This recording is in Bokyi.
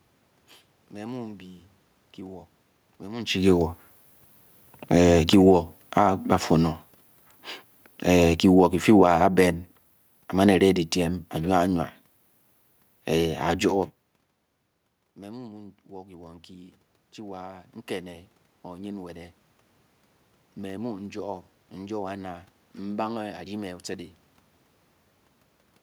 me mu' bi ki'wo me mu'chi kii wo,é kiwó kifi wa' a'ben a. ma'n ere didyme anua-anug a'juo me. mu'wo. kiwōn nki chi wa'nke'ne o'nyn nwete me. mu'ojuo. njuo wa na'. mbange. a'ryi nee o-chete